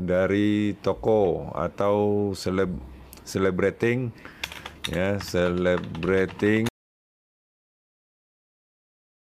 dari toko atau seleb celebrating ya celebrating